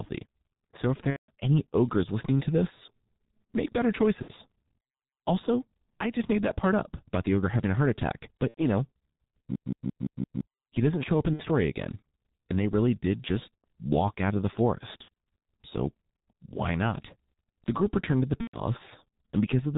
healthy. So if there any ogres listening to this, make better choices. Also, I just made that part up about the ogre having a heart attack, but you know, He doesn't show up in story again, and they really did just walk out of the forest. So why not? The group returned to the palace, and because of the